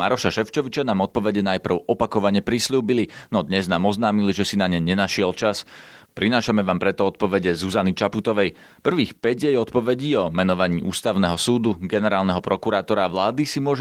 Maroša Ševčoviča nám odpovede najprv opakovane prislúbili, no dnes nám oznámili, že si na ne nenašiel čas. Prinášame vám preto odpovede Zuzany Čaputovej. Prvých 5 jej odpovedí o menovaní Ústavného súdu, generálneho prokurátora a vlády si môžete